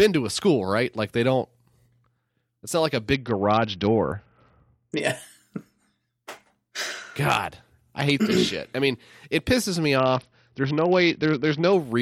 been to a school, right? Like they don't. It's not like a big garage door. Yeah. God, I hate this shit. I mean, it pisses me off. There's no way. There, there's no real